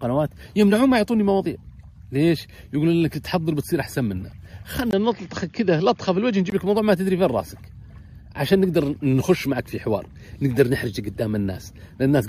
القنوات يمنعون ما يعطوني مواضيع ليش؟ يقولون لك تحضر بتصير احسن منا خلنا نطلق كذا لطخه في الوجه نجيب لك موضوع ما تدري فين راسك عشان نقدر نخش معك في حوار نقدر نحرجك قدام الناس لان الناس